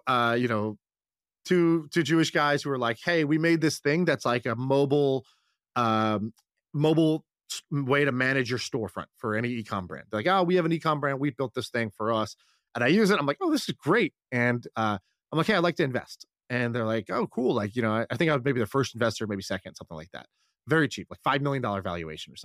uh, you know, two two Jewish guys who are like, "Hey, we made this thing that's like a mobile, um, mobile way to manage your storefront for any ecom brand. They're like, oh, we have an ecom brand. We built this thing for us. And I use it. I'm like, oh, this is great. And uh, I'm like, hey, I'd like to invest. And they're like, oh, cool. Like, you know, I, I think I was maybe the first investor, maybe second, something like that. Very cheap, like $5 million valuation or